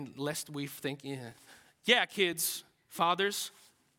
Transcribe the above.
and lest we think, yeah. yeah, kids, fathers,